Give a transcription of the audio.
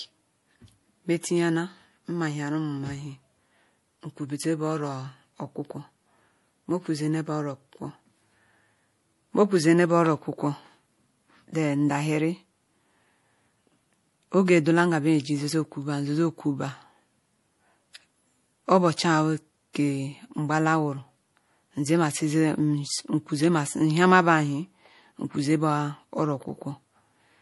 ma tiyara na hia rumum ehea nku faba nu oro okwukwo mokwuze ne ba Nu oro okwukwo no kwuze ne be oro okwa kwa the ndoturi oge dela nge me ze okasu ba nzeze okeraba obachi nke ngbalara nhia bana ahi nkwuze meka oro okwakwo